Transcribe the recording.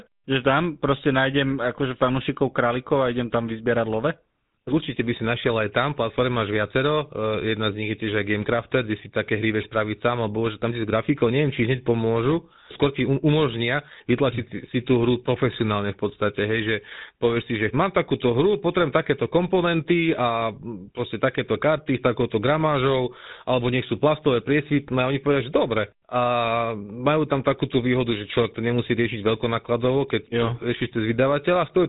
Že tam proste nájdem akože fanúšikov králikov a idem tam vyzbierať love? Určite by si našiel aj tam, platform máš viacero, eh, jedna z nich je tiež aj Gamecrafter, kde si také hry vieš spraviť sám, alebo že tam ti s grafikou, neviem, či hneď pomôžu, skôr ti umožnia vytlačiť si tú hru profesionálne v podstate, hej, že povieš si, že mám takúto hru, potrebujem takéto komponenty a mm, proste takéto karty s takouto gramážou, alebo nech sú plastové priesvitné, a oni povedia, že dobre, a majú tam takú tú výhodu, že človek to nemusí riešiť veľkonakladovo, keď jo. to riešiš cez vydavateľa, stojí